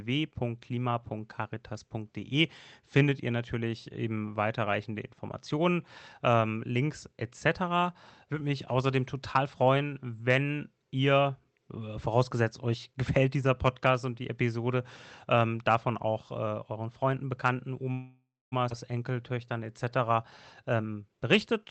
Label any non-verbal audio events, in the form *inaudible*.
www.klima.caritas.de findet ihr natürlich eben weiterreichende Informationen, ähm, Links etc. Würde mich außerdem total freuen, wenn ihr äh, vorausgesetzt euch *laughs* gefällt dieser Podcast und die Episode, ähm, davon auch äh, euren Freunden, Bekannten, Omas, Enkeltöchtern etc. Ähm, berichtet.